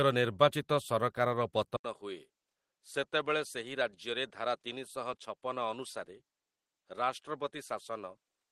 ନିର୍ବାଚିତ ସରକାରର ପତନ ହୁଏ, ସେତେବେଳେ ସେହି ରାଜ୍ୟରେ ଧାରା ତିନିଶହ ଛପନ ଅନୁସାରେ ରାଷ୍ଟ୍ରପତି ଶାସନ